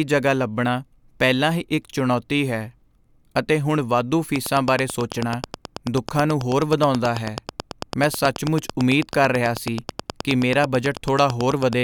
ਜਗ੍ਹਾ ਲੱਭਣਾ ਪਹਿਲਾਂ ਹੀ ਇੱਕ ਚੁਣੌਤੀ ਹੈ, ਅਤੇ ਹੁਣ ਵਾਧੂ ਫੀਸਾਂ ਬਾਰੇ ਸੋਚਣਾ ਦੁੱਖਾਂ ਨੂੰ ਹੋਰ ਵਧਾਉਂਦਾ ਹੈ। ਮੈਂ ਸੱਚਮੁੱਚ ਉਮੀਦ ਕਰ ਰਿਹਾ ਸੀ ਕਿ ਮੇਰਾ ਬਜਟ ਥੋੜਾ ਹੋਰ